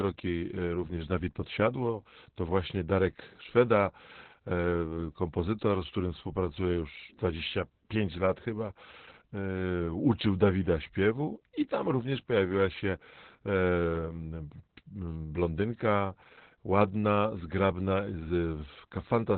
kroki e, również Dawid Podsiadło. To właśnie Darek Szweda, e, kompozytor, z którym współpracuję już 25 lat chyba, e, uczył Dawida śpiewu i tam również pojawiła się blondynka, ładna, zgrabna, z